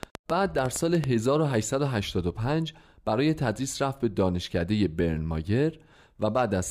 بعد در سال 1885 برای تدریس رفت به دانشکده برنمایر و بعد از